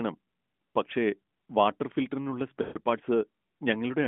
പക്ഷേ വാട്ടർ ഫിൽട്ടറിനുള്ള spare parts ഞങ്ങളുടെ